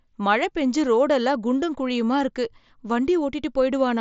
மழை பெஞ்சு ரோடு எல்லாம் குண்டும் குழியுமா இருக்கு வண்டி ஓட்டிட்டு போயிடுவானா?